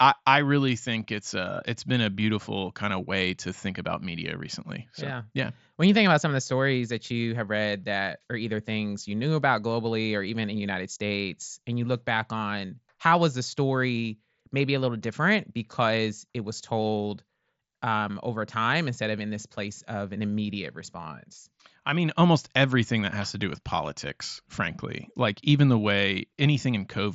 I, I really think it's a, uh, it's been a beautiful kind of way to think about media recently. So, yeah. Yeah when you think about some of the stories that you have read that are either things you knew about globally or even in the United States, and you look back on how was the story maybe a little different because it was told um, over time instead of in this place of an immediate response? I mean, almost everything that has to do with politics, frankly. Like, even the way anything in COVID,